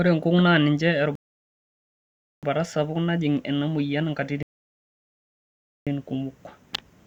Ore nkung' naa ninche erubata sapuk najing' ena moyian nkatitin kumok.